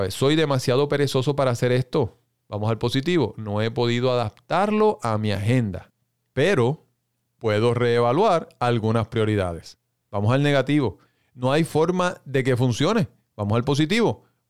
vez. Soy demasiado perezoso para hacer esto. Vamos al positivo. No he podido adaptarlo a mi agenda, pero puedo reevaluar algunas prioridades. Vamos al negativo. No hay forma de que funcione. Vamos al positivo.